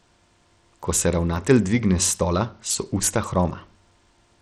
Ko se ravnatelj dvigne s stola, so usta hroma.